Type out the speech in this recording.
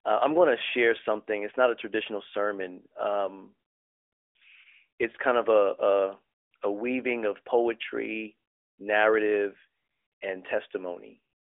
Uh, I'm going to share something. It's not a traditional sermon. Um, it's kind of a, a a weaving of poetry, narrative, and testimony,